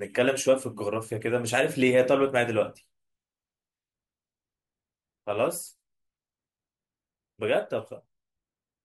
نتكلم شويه في الجغرافيا كده مش عارف ليه هي طلبت معايا دلوقتي خلاص بجد طب خ-